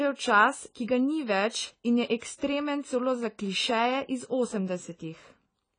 čas, ki ga ni več in je ekstremen celo za klišeje iz osemdesetih.